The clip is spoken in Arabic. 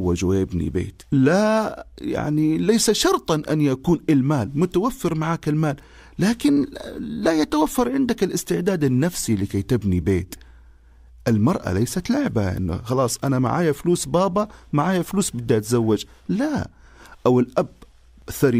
ويبني بيت لا يعني ليس شرطا أن يكون المال متوفر معك المال لكن لا يتوفر عندك الاستعداد النفسي لكي تبني بيت المرأة ليست لعبة إنه خلاص أنا معايا فلوس بابا معايا فلوس بدي أتزوج لا أو الأب ثري